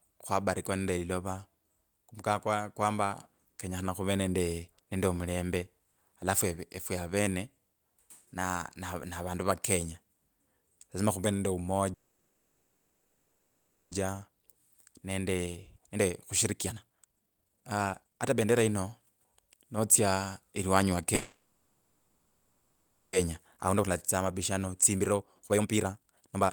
khwabariwa nende elilova, khukumbukanga kw kwamba kenyekhana khuve nende nende omulembe alafu eve, efwe avene na na navandu va kenya lazima khuve nende umoja nende nende khushirikiana. ata bendera yino notsya iliwanyi wa kenya aundi khulatsitsa mabishano tsimbiro, khuvaya omupira nomba